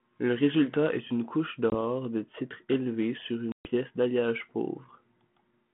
Le résultat est une couche d'or de titre élevé sur une pièce d'alliage pauvre.